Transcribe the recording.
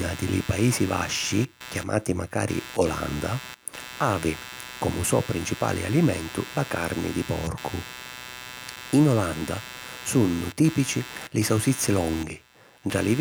di li Paisi Vasci, chiamati macari Olanda, havi comu so principali alimentu la carni di porcu. In Olanda sunnu tìpici li sausizzi longhi ntra li